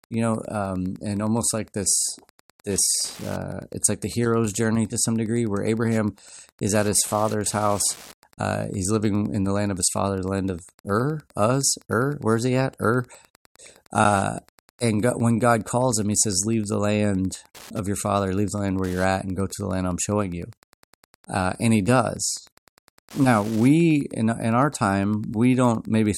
you know, um, and almost like this this uh, it's like the hero's journey to some degree where abraham is at his father's house uh, he's living in the land of his father the land of ur uz ur where's he at ur uh, and God, when god calls him he says leave the land of your father leave the land where you're at and go to the land i'm showing you uh, and he does now we in, in our time we don't maybe